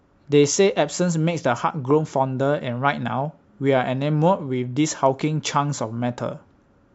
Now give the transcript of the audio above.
they say absence makes the heart grow fonder and right now we are enamoured with these hulking chunks of metal